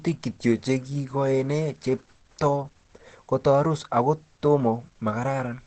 kityo? che ikoene chepto koturis okot to mo makararan?